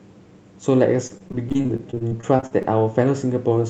so let us begin to trust that our fellow Singaporeans